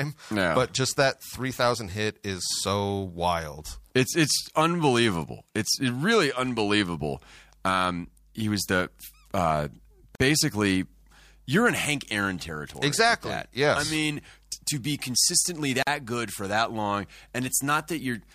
yeah. but just that three thousand hit is so wild. It's it's unbelievable. It's really unbelievable. Um, he was the uh, basically you're in Hank Aaron territory. Exactly. Yeah. I mean, t- to be consistently that good for that long, and it's not that you're